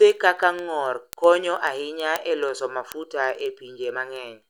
kaka ng'or konyo ahinya e loso mafuta e pinje mang'eny.